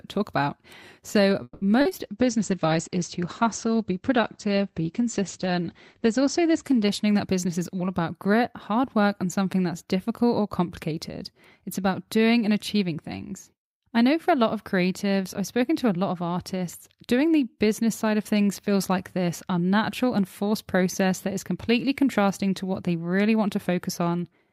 talk about. So, most business advice is to hustle, be productive, be consistent. There's also this conditioning that business is all about grit, hard work, and something that's difficult or complicated. It's about doing and achieving things. I know for a lot of creatives, I've spoken to a lot of artists, doing the business side of things feels like this unnatural and forced process that is completely contrasting to what they really want to focus on